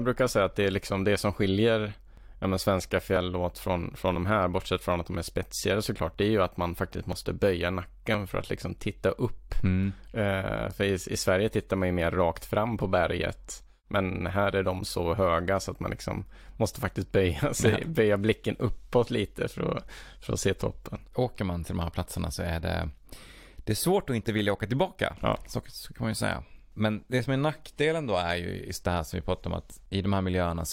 brukar säga att det är liksom det som skiljer ja, men svenska fjällåt från, från de här, bortsett från att de är spetsigare såklart, det är ju att man faktiskt måste böja nacken för att liksom titta upp. Mm. Uh, för i, i, Sverige tittar man ju mer rakt fram på berget, men här är de så höga så att man liksom måste faktiskt böja, sig, böja blicken uppåt lite för att, för att se toppen. Åker man till de här platserna så är det, det är svårt att inte vilja åka tillbaka, ja. så, så kan man ju säga. Men det som är nackdelen då är ju just det här som vi pratade om att i de här miljöerna så